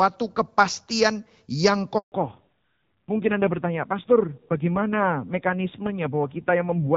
suatu kepastian yang kokoh. Mungkin Anda bertanya, Pastor, bagaimana mekanismenya bahwa kita yang membuat